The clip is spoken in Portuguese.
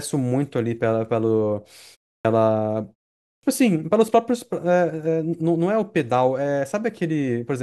muito ali pela, pelo, pela. Tipo assim, pelos próprios. é, é, não, não é o pedal, é. Sabe aquele. Por